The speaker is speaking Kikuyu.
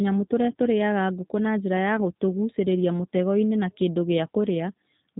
tũnyamũ tũrĩa tũrĩaga ngũkũ na njĩra ya gũtũgucĩrĩria mũtego-inĩ na kĩndũ gĩa kũrĩa ,